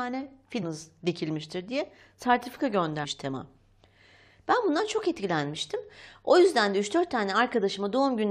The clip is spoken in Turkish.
tane fidanınız dikilmiştir diye sertifika göndermiş Tema. Ben bundan çok etkilenmiştim. O yüzden de 3-4 tane arkadaşıma doğum